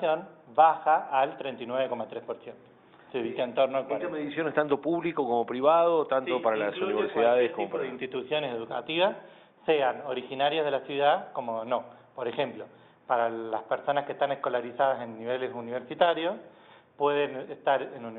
baja al 39,3% en vi Esta medición es tanto público como privado, tanto para las universidades como para... de instituciones educativas, sean originarias de la ciudad como no. Por ejemplo, para las personas que están escolarizadas en niveles universitarios, pueden estar en